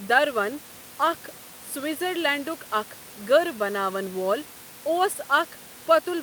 دروَن اَکھ سوِٹذَرلینڈُک اَکھ گٔر بَناوَن وول اوس اَکھ پۄتُل